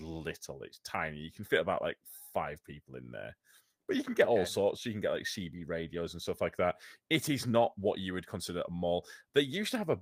little. It's tiny. You can fit about like five people in there. But you can get all okay. sorts. You can get like CB radios and stuff like that. It is not what you would consider a mall. They used to have a